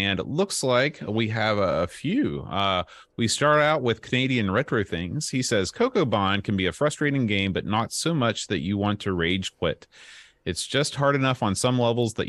and it looks like we have a, a few. Uh, we start out with Canadian Retro Things. He says Cocobon can be a frustrating game, but not so much that you want to rage quit. It's just hard enough on some levels that